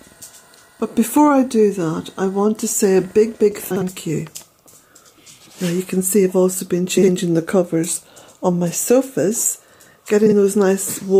But before I do that, I want to say a big, big thank you. Now you can see I've also been changing the covers on my sofas Getting those nice